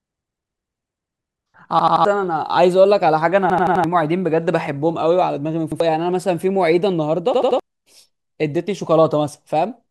عامة انا عايز اقول لك على حاجة انا في معيدين بجد بحبهم قوي وعلى دماغي من فوق يعني انا مثلا في معيدة النهاردة ادتني شوكولاته مثلا فاهم